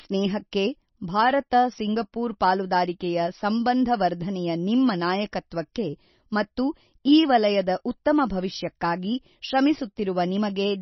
ಸ್ನೇಹಕ್ಕೆ, ಭಾರತ ಸಿಂಗಪುರ್ ಪಾಲದಾರಿಕೆಯ ಸಂಬಂಧವರ್ಧನೆಯ ನಿಮ್ಮ ನಾಯಕತ್ವಕ್ಕೆ ಮತ್ತು ಈ ವಲಯದ ಉತ್ತಮ ಭವಿಷ್ಯಕ್ಕಾಗಿ ಶ್ರಮಿಸುತ್ತಿರುವ ನಿಮಗೆ